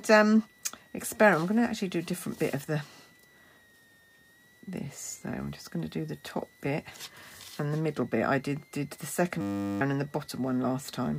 um, experiment. I'm going to actually do a different bit of the this. So I'm just going to do the top bit and the middle bit. I did, did the second down and the bottom one last time,